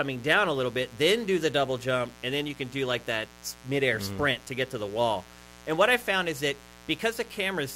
coming down a little bit, then do the double jump, and then you can do like that midair mm sprint to get to the wall. And what I found is that because the camera is